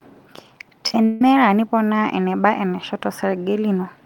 Tenimera, niponaa eneba enaisho tosrge lino.